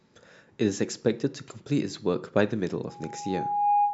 it is expected to complete its work by the middle of next year